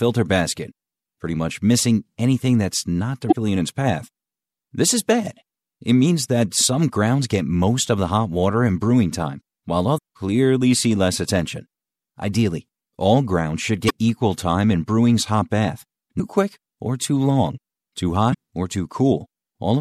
filter basket, pretty much missing anything that's not directly in its path. This is bad. It means that some grounds get most of the hot water and brewing time, while clearly see less attention. Ideally, all grounds should get equal time in brewing's hot bath, too quick or too long, too hot or too cool, all